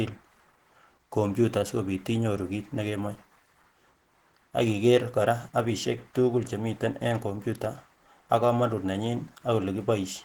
komputa asikobit inyoru kiit nekemoche ak iker kora appisiek tukul chemiten eng komputa ak komonut nenyin ak